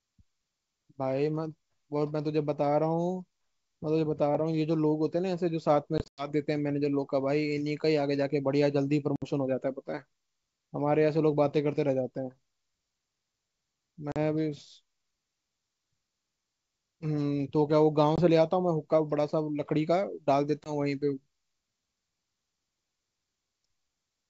भाई मैं और मैं तुझे बता रहा हूँ मैं तुझे बता रहा हूँ ये जो लोग होते हैं ना ऐसे जो साथ में साथ देते हैं मैनेजर लोग का भाई इन्हीं का ही आगे जाके बढ़िया जल्दी प्रमोशन हो जाता है पता है हमारे ऐसे लोग बातें करते रह जाते हैं मैं भी उस- हम्म तो क्या वो गांव से ले आता हूँ मैं हुक्का बड़ा सा लकड़ी का डाल देता हूँ वहीं पे